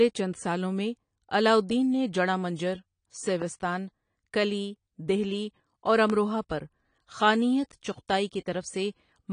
چند سالوں میں، علاء الدین نے جڑاں منجر، سیوستان، کلی، دہلی اور امروہہ پر خانیت چغتائی کی طرف سے